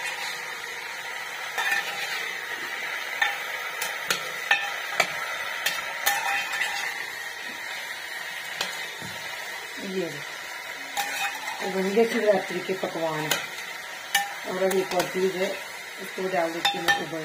बनेंगे शिवरात्रि के पकवान और अभी एक और चीज है उसको डाल देती हूँ